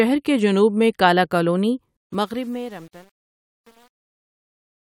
شہر کے جنوب میں کالا کالونی مغرب میں رنمڻ شمال میں نوتک واقع ہیں۔